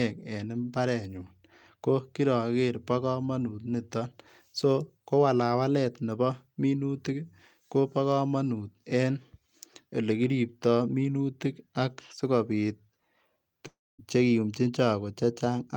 en imarenyun, kokiroker bo komonut niton, so kowalawalet nebo minutik kobo komonut en ole kiriptoo minutik ak sikobit chekiyumchin chokoo chechang ak